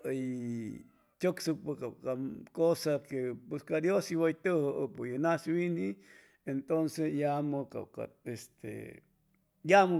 uy chucsucpa cab ca cusa que pue ca dios is wa tujuupu ye nas winji entonces yamu cab ca este yamu